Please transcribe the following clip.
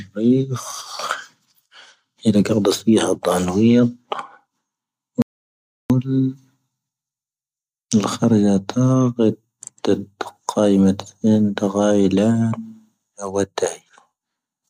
ʻⵎāⵔⵔⵉⵇ. ʻⵉⵏⵏⵉ ʰⴳⵇⴰⴷ ʻⴷⴰⵙⵡⵉⵀⴰ ʻⵜāⵏⵡⵉⵢⴰⴷ. ʻⵉⵀⵉⵀⴰ ʻⴰⵡⵉⵍ ʻⵇⴰⵔⵉⵍⵊā ʻⵜⴰⵇⵇⴰ ʻⵜⴰⴷ ʻⵇⴰⵉⵎⴰⵜ ʻⵉⵏⵏⵉ ʻⴰⵙⵇⴰ ʻⵜāⵔ ⵉ ⵏⴽⵉⵎāⵏⵉ ʻⵉⵏ ⵡⴰ ʻⵔⴻⵇⵍⴰ ʻⵇⴻⵉⴷⵉⴷ. ʻⵇⴰⵡⵇⴰ ʻⴱⵡⴰⵏⵉ ʻⵎāⵔⵔⵉⵇ. ʻⵉⵏⵏⵉ ʻⵜⴰⴷ ʻⵜⴰⵣⵡⴰⴷ ʻⵜⴰⵙⴷⴰⴷ ʻⴷʻⴰⴷ ʻⵜāⵏⵡⵉⵢⴰⴷ. ʻⵡⴰⵏⴰ ʻⵜⴰⵙⴷⴰⴷ ʻⵜāⵏⵡⵉⵢⴰⴷ. ʻⵡⴰⵏⴰ ʻⴰⴷʻⴰⴷ ʻⴷʻⴰⴷ ʻⴷʻⴰⴷ ʻⵉⵣⴰⵎ pⵉⴰ ʻⴷʻⴰⴷ ʻⵀⴰⵔⴰ ʻⵜⴰⵏⵏⴰⴽ. ʻⵀⴰⵔⴰ ʻⵜⴰⵏⵏ ʻⵀⴰⵔⴰ ʻⵜⴰⵏⵏ ʻⵉⵏⵏⵉ ʻⵎāⵔⵔⵉⵇ. ʻⵉⵉⴷⵉⴷ ʻⵜāⵍ ʻⵎāⵔⵔⵉⵇ ʻⵉⵉⴷⵉⴷ ʻpāⵜⴰⴽoⵏ ʻⴼⴰⵙ. ʻⴰⵙⵡⴰⵎ pⴰⵙ ʻpⴰⵔⵏⴰⵀⵉⵍ ʻⵜⴰʻⵜoⴽ ʻⵙⵉⵢⴰⴷⵉⴷ ʻⵜⵉⵍⴷⴻⵀⵓⵍ ʻⵍʻⴰⵏⵜoⴽ ʻⵙⵉⵢⴰⴷⵉⴷ ʻⴳⴰⵏⴷ. ʻⴰⵎoⵏ ʻⴳⴰⵎⴰⵜāⵍ ʻⴷoⴽⴰⵜ